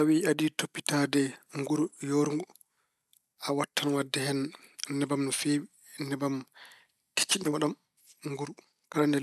tawi aɗa yiɗi toppitaade nguru yoorngu, a waɗtan waɗde hen nebam no feewi, nebam kecciɗinoojam nguru. Kala nde